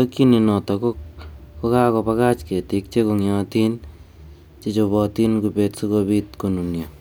tokyin inoton ko kakobagach ketik che kongyotin chechobotin kubet sikobit konunio.